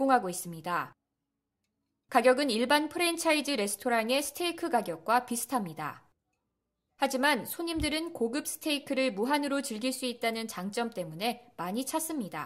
제공하고 있습니다. 가격은 일반 프랜차이즈 레스토랑의 스테이크 가격과 비슷합니다. 하지만 손님들은 고급 스테이크를 무한으로 즐길 수 있다는 장점 때문에 많이 찾습니다.